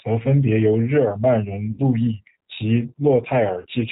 则分别由日耳曼人路易及洛泰尔继承